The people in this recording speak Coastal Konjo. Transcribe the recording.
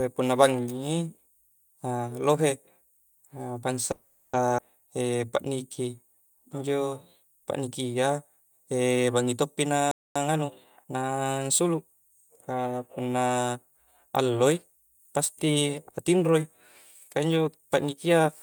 punna bangngi i lohe, bangsa, pakniki, injo paknikia bangngi todo pi nang nganu ansulu ka punna alloi pasti a tinroi ka injo paknikia